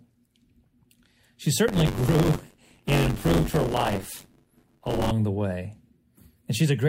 She certainly grew and improved her life along the way. And she's a great